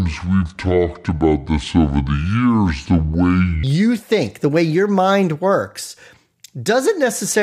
we've talked about this over the years the way you think, the way your mind works doesn't necessarily